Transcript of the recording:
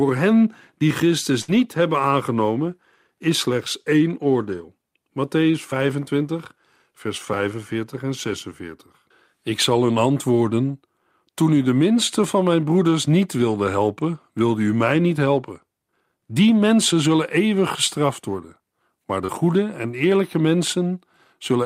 Voor hen die Christus niet hebben aangenomen, is slechts één oordeel. Matthäus 25, vers 45 en 46. Ik zal hun antwoorden: Toen u de minste van mijn broeders niet wilde helpen, wilde u mij niet helpen. Die mensen zullen eeuwig gestraft worden, maar de goede en eerlijke mensen zullen